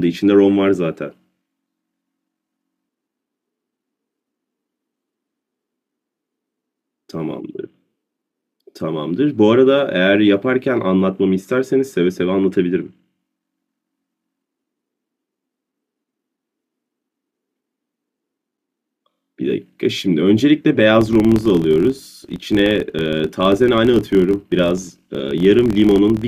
da içinde rom var zaten. Tamamdır. Tamamdır. Bu arada eğer yaparken anlatmamı isterseniz seve seve anlatabilirim. Bir dakika şimdi. Öncelikle beyaz romumuzu alıyoruz. İçine e, taze nane atıyorum. Biraz e, yarım limonun bir